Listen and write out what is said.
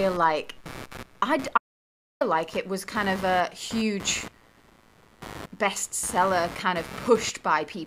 like I, I like it was kind of a huge bestseller kind of pushed by